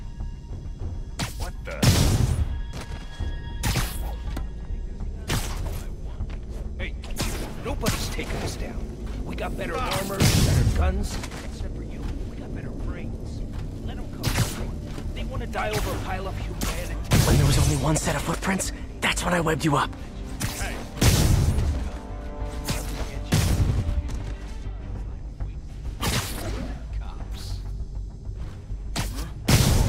What the? Hey, nobody's taking us down. We got better ah. armor, better guns, except for you. We got better brains. Let them come. They want to die over a pile of humanity. When there was only one set of footprints, that's when I webbed you up.